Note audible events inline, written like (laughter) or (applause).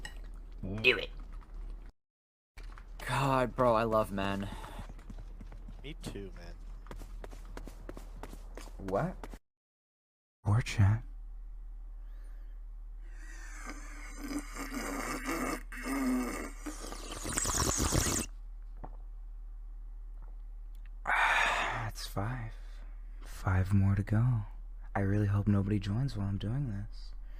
Do it. God, bro, I love men. Me too, man. What? War chat. That's (sighs) five. Five more to go. I really hope nobody joins while I'm doing this